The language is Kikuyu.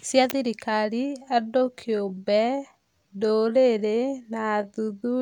cia thirikari, andũ kĩũmbe, ndũrĩrĩ, na athuthuria